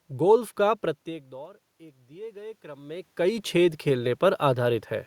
Golf का प्रत्येक दौर एक दिए गए क्रम में कई छेद खेलने पर आधारित है।